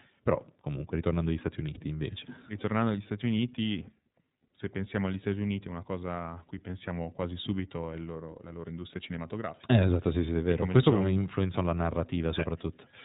Però comunque, ritornando agli Stati Uniti invece. Ritornando agli Stati Uniti, se pensiamo agli Stati Uniti, una cosa a cui pensiamo quasi subito è loro, la loro industria cinematografica. Eh, esatto, sì, sì, è vero. Come Questo diciamo... come influenza la narrativa eh. soprattutto.